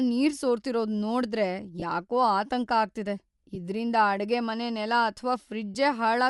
ನೀರ್ ಸೋರ್ತಿರೋದ್‌ ನೋಡ್ದ್ರೆ ಯಾಕೋ ಆತಂಕ ಆಗ್ತಿದೆ - ಇದ್ರಿಂದ ಅಡ್ಗೆಮನೆ ನೆಲ ಅಥ್ವಾ ಫ್ರಿಜ್ಜೇ